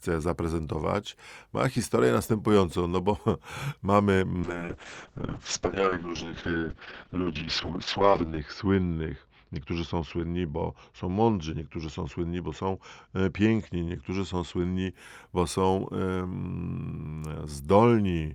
chcę zaprezentować, ma historię następującą, no bo mamy mm, e, wspaniałych różnych y, ludzi, sławnych, słynnych. Niektórzy są słynni, bo są mądrzy, niektórzy są słynni, bo są e, piękni, niektórzy są słynni, bo są zdolni,